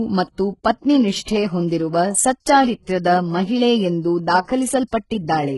ಮತ್ತು ಪತ್ನಿನಿಷ್ಠೆ ಹೊಂದಿರುವ ಸಚ್ಚಾರಿತ್ರ್ಯದ ಮಹಿಳೆ ಎಂದು ದಾಖಲಿಸಲ್ಪಟ್ಟಿದ್ದಾಳೆ.